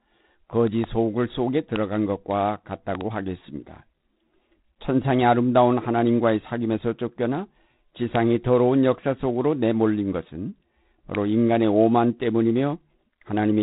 거지 소굴 속에 들어간 것과 같다고 하겠습니다. 천상의 아름다운 하나님과의 사귐에서 쫓겨나 지상의 더러운 역사 속으로 내몰린 것은 바로 인간의 오만 때문이며 하나님의